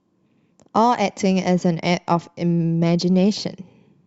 all acting is an act of imagination